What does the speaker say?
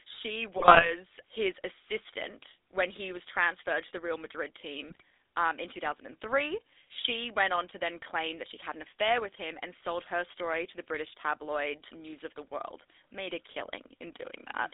She was his assistant when he was transferred to the Real Madrid team um, in 2003. She went on to then claim that she had an affair with him and sold her story to the British tabloid News of the World. Made a killing in doing that.